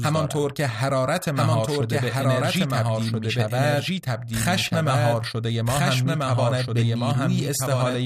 دارم. همانطور که حرارت مهار شده به انرژی تبدیل می شود، خشم مهار شده ما هم می تواند